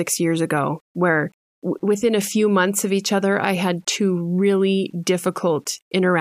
six years ago, where w- within a few months of each other, I had two really difficult